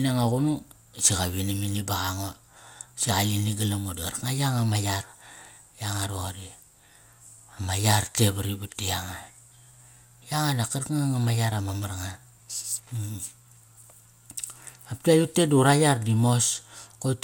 anga qunung si qa vinam ini baqa ngo. Si qalini galam ngo di qarkanga yanga ama yar. Yanga roqori. Ma yar te vari vat ti yanga. Yanga nak karkanga anga ma yar ama mar nga Qopki aiyut te di ura yar di mos. Koi